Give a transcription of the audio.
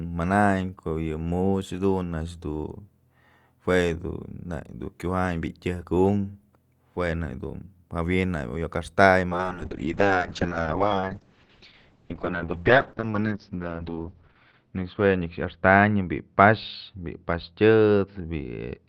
manayn ko'o yë mu'ux jadun a'ax du jue dun nak dun kyojayn bi'i tyëjk unkë jue nak dun, jawi'in nak dun iuk axtay ma'a nak dun yëtayn chanawayn y ko'o nak dun pyatnë manyt's nak dun nëkx jue nëkx yëxtanyë bi'i pax, bi'i pax tyet's bi'i